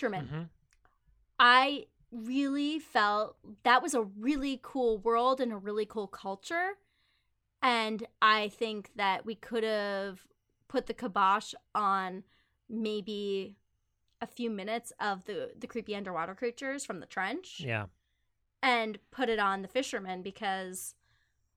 Mm-hmm. I really felt that was a really cool world and a really cool culture. And I think that we could have put the kibosh on maybe a few minutes of the the creepy underwater creatures from the trench. Yeah. And put it on the fishermen because